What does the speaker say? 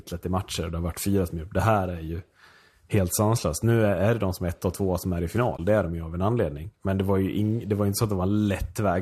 skitlätt i matcher och det har varit fyra som gjort. Det här är ju helt sanslöst. Nu är det de som är ett och två som är i final, det är de ju av en anledning. Men det var ju ing, det var inte så att det var en lätt väg